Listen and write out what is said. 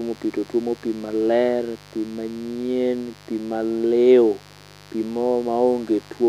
pi to tuomo pi maler, pi manyien, pi maliu, pi maonge tuo